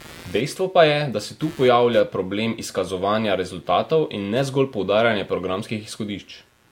Dejstvo pa je, da se tu pojavlja problem izkazovanja rezultatov, in ne zgolj poudarjanja programskih izhodišč.